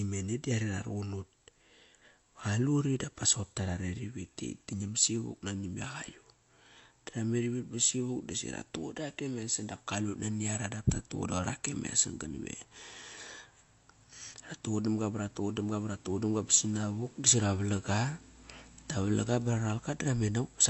simene da are ra ruqun nut Vaqaluri dapa seqop ta raret ivitti. Ti nam sivuk nani me qayu. Dara meri ivit ba sivuk dosi rat tuquda ake mesan dap kalut nani ara dap tat tuquda yake mesan. Kana me, rat tuqudamaga ba ratuqudamga ba ratuqudamga ba sina vuk disi ra valang ga. Ta valang-ga ba raralka da rameri navuk. Sa